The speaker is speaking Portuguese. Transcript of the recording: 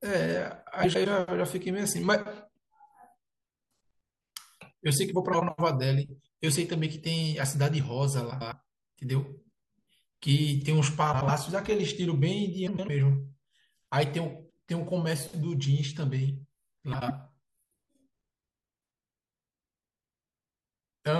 É, aí eu já, eu já fiquei meio assim. Mas eu sei que vou para Nova Delhi. Eu sei também que tem a Cidade Rosa lá, entendeu? Que tem uns palácios, aquele estilo bem indiano mesmo. Aí tem o, tem o comércio do jeans também lá.